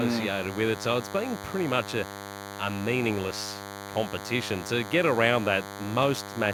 associated mm. with it. So it's been pretty much a, a meaningless competition. To get around that, most